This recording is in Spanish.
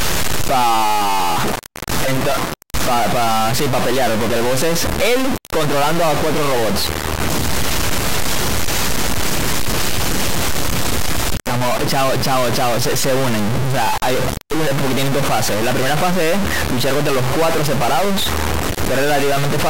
para pa, pa- sí, pa pelear, porque el boss es él controlando a cuatro robots. Chamo, chao, chao, chao, se, se unen. O sea, hay una, porque tienen dos fases. La primera fase es luchar contra los cuatro separados, que es relativamente